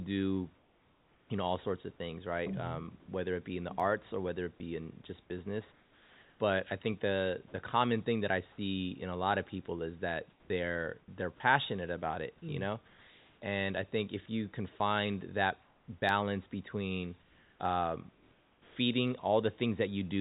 do you know all sorts of things right mm-hmm. um, whether it be in the arts or whether it be in just business but i think the the common thing that i see in a lot of people is that they're they're passionate about it mm-hmm. you mm. know and i think if you can find that balance between um, feeding all the things that you do